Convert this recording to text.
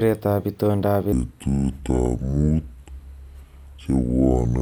keretab itondoab betutab mutu chebone